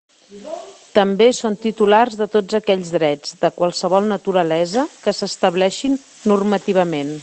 També són titulars de tots aquells drets, de qualsevol naturalesa, que s'estableixin normativament.